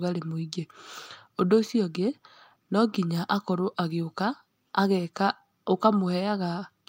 ũrugarĩ mũingĩ. Ũndũ ũcio ũngĩ no nginya akorwo agĩũka, ũkamũheaga